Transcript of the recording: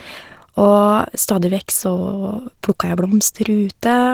Og stadig vekk så plukka jeg blomster ute.